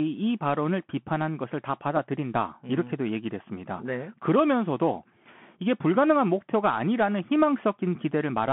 이 발언을 비판한 것을 다 받아들인다 음. 이렇게도 얘기를 했습니다. 네. 그러면서도 이게 불가능한 목표가 아니라는 희망 섞인 기대를 말한